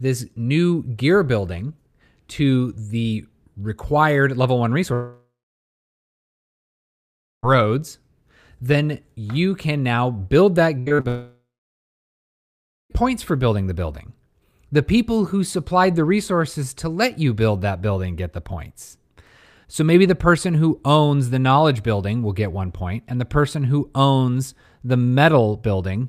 this new gear building to the required level one resources roads, then you can now build that gear points for building the building. The people who supplied the resources to let you build that building get the points. So maybe the person who owns the knowledge building will get one point, and the person who owns the metal building